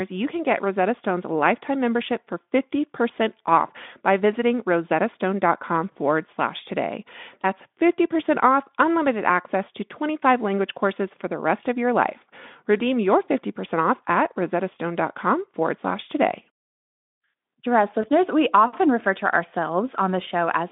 you can get Rosetta Stone's lifetime membership for 50% off by visiting rosettastone.com forward slash today. That's 50% off unlimited access to 25 language courses for the rest of your life. Redeem your 50% off at rosettastone.com forward slash today. Dress listeners, we often refer to ourselves on the show as